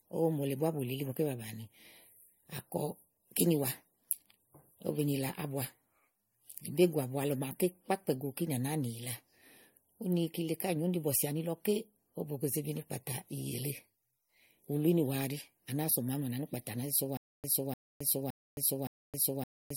ówò mòole búá bù lili ígbɔké ba bàni àkɔ kíni wa ówó be ni yila ábua bégù àbua le búá màaké kpàkpɛ̀go úni kínì à nàáa nì yila. úni kile ká nyòo úni ɖi bɔ̀sì àni lɔ ké bògòzè be ni kpàtà ìyè lèe ulu ínìwà ɛ́ɛɖí à nàáa so màámi à nàá ni kpàtà à nàá zi sòo màámi